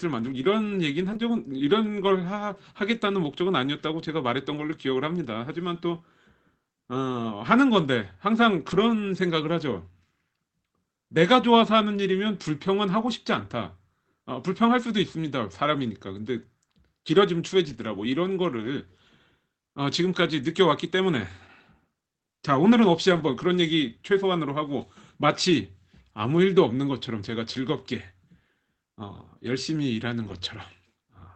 만들고 이런 얘기는 한 적은 이런 걸 하, 하겠다는 목적은 아니었다고 제가 말했던 걸로 기억을 합니다. 하지만 또 어, 하는 건데 항상 그런 생각을 하죠. 내가 좋아서 하는 일이면 불평은 하고 싶지 않다. 어, 불평할 수도 있습니다. 사람이니까. 근데 길어지면 추해지더라. 고 뭐 이런 거를 어, 지금까지 느껴왔기 때문에 자 오늘은 없이 한번 그런 얘기 최소한으로 하고 마치 아무 일도 없는 것처럼 제가 즐겁게 어, 열심히 일하는 것처럼 어,